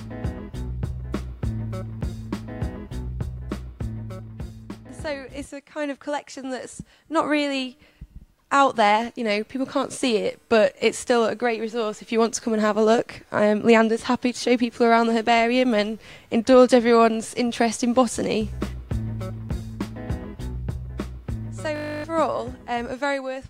So it's a kind of collection that's not really out there, you know, people can't see it, but it's still a great resource if you want to come and have a look. Um, Leander's happy to show people around the herbarium and indulge everyone's interest in botany. So overall, um, a very worthwhile